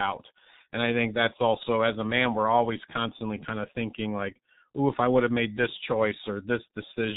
out. And I think that's also as a man we're always constantly kind of thinking like oh if I would have made this choice or this decision